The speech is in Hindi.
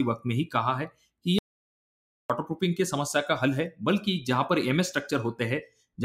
वक्त में ही कहा है कि वाटर प्रूफिंग की समस्या का हल है बल्कि जहां पर एम स्ट्रक्चर होते हैं